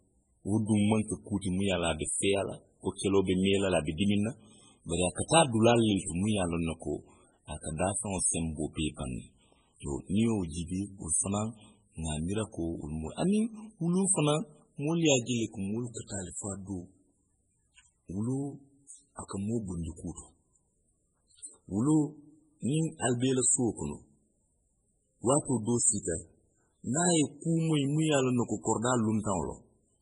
wo duŋ maw ke kuu ti muŋ ye a loŋ a be feeyaa la. Wo keloo be mee la le, a be dimiŋ na. Bari a taa dulaalu le to minnu ye a loŋ ko a daafeŋo senboo bee baŋ ne. Iyoo niŋ i ye wo jiibee. wo fanaŋ, nŋa miira ko wolu mu, aniŋ wuloo fanaŋ, moolu ye a je le ko moolu ka taa le fo waati doo, wuloo a ka moo bondi kuu to. wuloo, niŋ ali be i la suo kono, waatoo doo siita. niŋ a ye kuu moyi. muŋ ye a loŋ ne ko koridaa luuntaŋo loŋ.